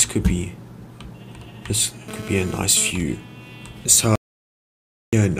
could be this could be a nice view so here